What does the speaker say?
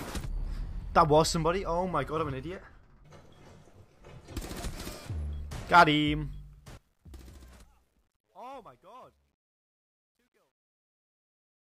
That was somebody. Oh my god, I'm an idiot. Got him. Oh my god. Two kills.